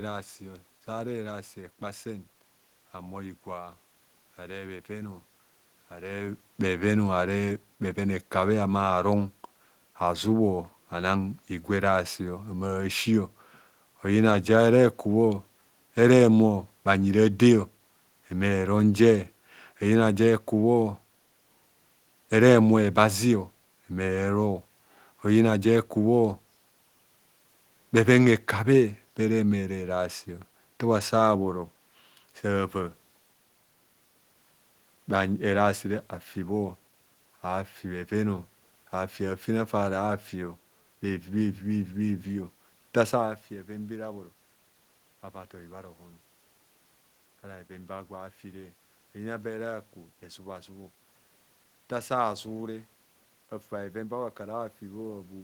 erasio oyina je ekubho era humo banyi rade oyina ekubho ehumo ebasi.